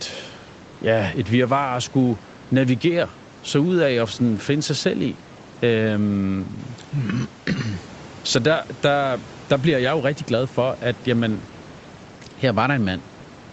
ja, et virvar at skulle navigere så ud af og sådan finde sig selv i. Øhm, så der, der, der bliver jeg jo rigtig glad for, at jamen, her var der en mand,